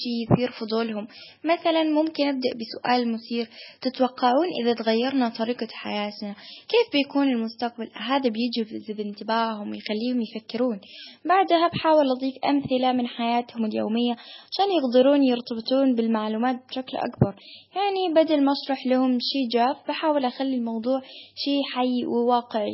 يرفضوا لهم، مثلا ممكن ابدأ بسؤال مثير تتوقعون اذا تغيرنا طريقة حياتنا? كيف بيكون المستقبل هذا بيجي بانتباههم ويخليهم يفكرون? بعدها بحاول اضيف امثلة من حياتهم اليومية كانوا يقدرون يرتبطون بالم بشكل اكبر. يعني بدل ما اشرح لهم شيء جاف بحاول اخلي الموضوع فيه حي وواقعي